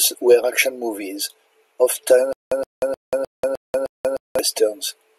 were action movies, often Westerns.